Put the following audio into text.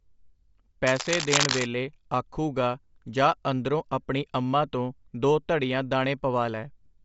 ਪੈਸੇ ਦੇਣ ਵੇਲੇ ਆਖੂਗਾ ਜਾਹ ਅੰਦਰੋਂ ਆਪਣੀ ਅੰਮਾ ਤੋਂ ਦੋ ਧੜੀਆਂ ਦਾਣੇ ਪਵਾ ਲੈ.